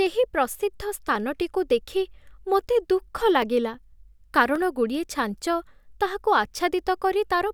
ସେହି ପ୍ରସିଦ୍ଧ ସ୍ଥାନଟିକୁ ଦେଖି ମୋତେ ଦୁଃଖ ଲାଗିଲା, କାରଣ ଗୁଡ଼ିଏ ଛାଞ୍ଚ ତାହାକୁ ଆଚ୍ଛାଦିତ କରି ତା'ର